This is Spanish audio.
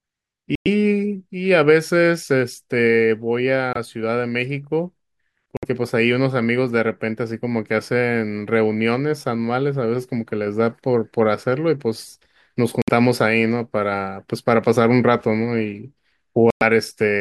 Y, y a veces este voy a Ciudad de México porque pues ahí unos amigos de repente así como que hacen reuniones anuales, a veces como que les da por, por hacerlo y pues nos juntamos ahí, ¿no? Para pues para pasar un rato, ¿no? Y jugar este,